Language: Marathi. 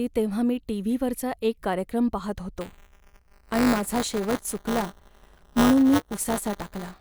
तेव्हा मी टी.व्ही.वरचा एक कार्यक्रम पाहत होतो आणि माझा शेवट चुकला म्हणून मी उसासा टाकला.